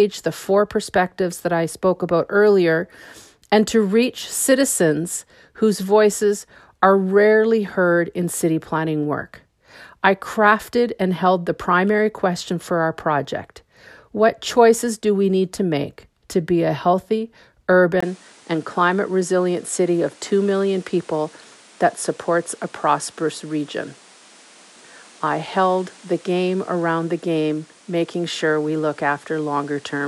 the four perspectives that I spoke about earlier and to reach citizens whose voices are rarely heard in city planning work. I crafted and held the primary question for our project What choices do we need to make to be a healthy, urban, and climate resilient city of 2 million people that supports a prosperous region. I held the game around the game, making sure we look after longer term